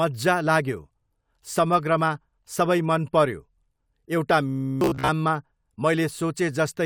मज्जा लाग्यो, समग्रमा सबै मन पऱ्यो, एउटा मिल्दो दाममा मैले सोचे जस्तै